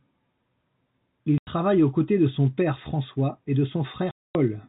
Il travaille aux côtés de son père François et de son frère Paul.